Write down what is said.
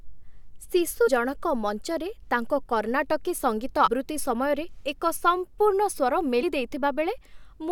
ଶିଶୁଜଣକ ମଞ୍ଚରେ ତାଙ୍କ କର୍ଣ୍ଣାଟକୀ ସଙ୍ଗୀତ ଆବୃତ୍ତି ସମୟରେ ଏକ ସମ୍ପୂର୍ଣ୍ଣ ସ୍ୱର ମେଲିଦେଇଥିବାବେଳେ